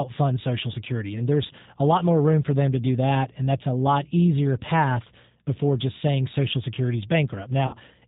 help fund Social Security, and there's a lot more room for them to do that, and that's a lot easier path before just saying Social Security's bankrupt. Now,